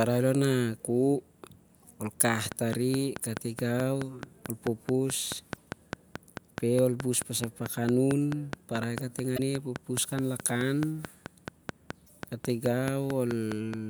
parai lon akuk, ol kah tari, katigau ol pupus, ap ol bus pasa pakan un- kating aneh, u puplus kanlakan, katigau, ol.